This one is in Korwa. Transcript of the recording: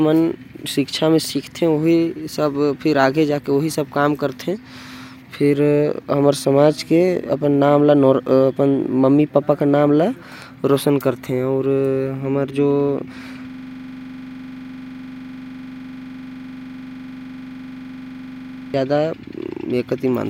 मा बाप के नाम रोसन करथे।